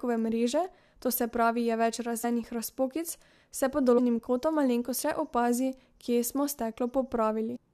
pajkove mreže, to se pravi je več razvejanih razpokic, se pod določenim kotom malenkost še opazi, kje smo steklo popravili.